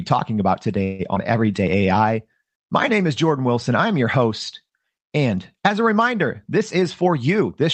talking about today on Everyday AI. My name is Jordan Wilson. I'm your host. And as a reminder, this is for you. This